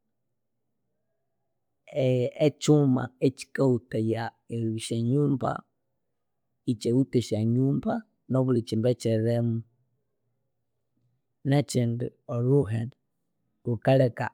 e- ekyuma ekyikahutaya esyanyumba, ikwahutya esyanyumba nobuli kyindu ekyirimu. Nekyindi olhuhe lhukaleka